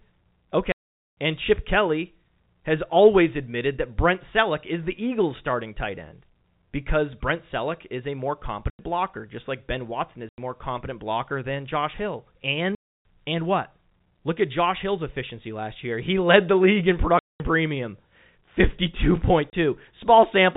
Okay. And Chip Kelly has always admitted that Brent Celek is the Eagles' starting tight end because Brent Celek is a more competent blocker, just like Ben Watson is a more competent blocker than Josh Hill. And and what? Look at Josh Hill's efficiency last year. He led the league in production premium. 52.2. Small sample